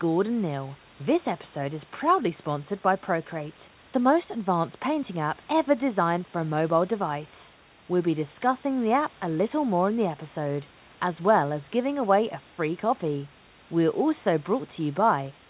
Gordon Neal. This episode is proudly sponsored by Procreate, the most advanced painting app ever designed for a mobile device. We'll be discussing the app a little more in the episode, as well as giving away a free copy. We're also brought to you by